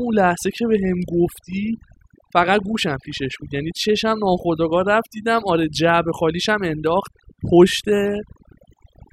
لحظه که به هم گفتی فقط گوشم پیشش بود یعنی چشم ناخداگاه رفت دیدم آره جعب خالیشم انداخت پشت